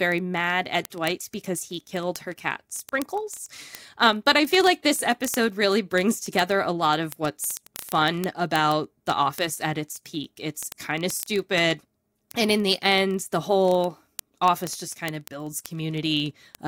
very mad at Dwight because he killed her cat Sprinkles. Um, but I feel like this this episode really brings together a lot of what's fun about The Office at its peak. It's kind of stupid. And in the end, the whole office just kind of builds community